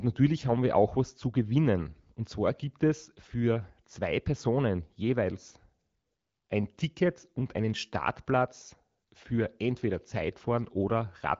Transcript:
natürlich haben wir auch was zu gewinnen. Und zwar gibt es für zwei Personen jeweils ein Ticket und einen Startplatz für entweder Zeitfahren oder